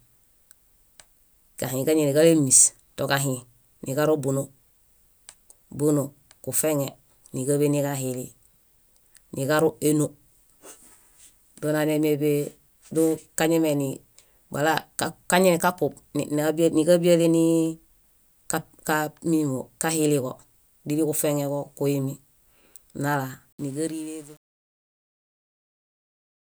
Kahĩ kañainiġalemis, toġahĩ, niġaro búnoo, buno, kufeñe níġaḃe niġahili, niġaro éno dónanemeḃee, bó kanemeini bala kañeikakub níġaḃiale nii- ka- ka- mímo kahiliġo díli kufeŋeġo kuimi nala níġarileźe niġakuḃeḃa énoe